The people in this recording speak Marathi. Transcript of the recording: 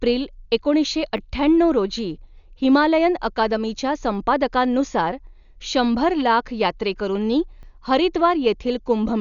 एप्रिल एकोणीसशे अठ्ठ्याण्णऊ रोजी, हिमालयन अकादमीच्या संपादकांनुसार, शंभर लाख यात्रेकरूंनी हरिद्वार येथील